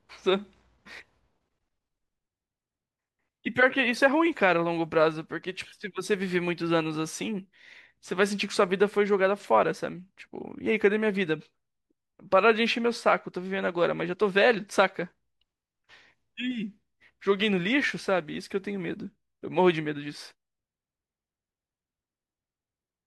sabe? E pior que isso é ruim, cara, a longo prazo, porque, tipo, se você viver muitos anos assim, você vai sentir que sua vida foi jogada fora, sabe? Tipo, e aí, cadê minha vida? Parar de encher meu saco, tô vivendo agora, mas já tô velho, saca? Ih, joguei no lixo, sabe? Isso que eu tenho medo. Eu morro de medo disso.